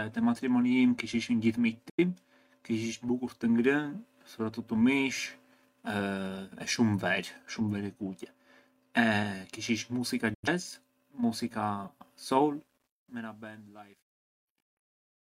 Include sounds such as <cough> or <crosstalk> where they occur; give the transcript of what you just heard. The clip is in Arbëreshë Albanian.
matrimoni jim kish ishën gjith miqet timë, kish ish bukur të ngrënë, sopratutu mishë, <hesitation> e shumë verë, shumë verë e kuqe e kish ishë muzika jazz, muzika soul me na band live çë i bijë.